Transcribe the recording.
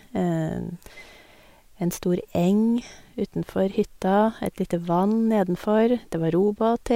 En stor eng utenfor hytta, et lite vann nedenfor, det var robåt